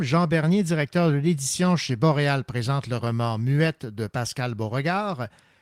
Jean Bernier, directeur de l'édition chez Boréal, présente le roman Muette de Pascal Beauregard.